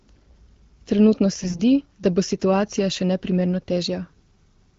Trenutno se zdi, da bo situacija še neprimerno težja.